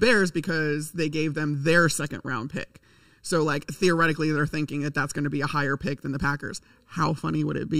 Bears because they gave them their second round pick. So, like theoretically, they're thinking that that's going to be a higher pick than the Packers. How funny would it be,